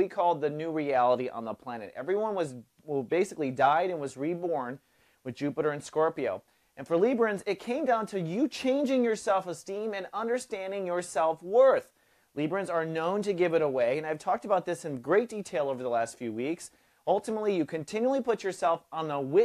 we called the new reality on the planet. Everyone was well, basically died and was reborn with Jupiter and Scorpio. And for Librans, it came down to you changing your self esteem and understanding your self worth. Librans are known to give it away, and I've talked about this in great detail over the last few weeks. Ultimately, you continually put yourself on the witness